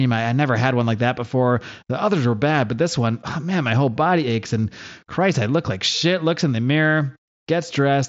I, I, never had one like that before. The others were bad, but this one, oh man, my whole body aches and Christ, I look like shit." Looks in the mirror, gets dressed,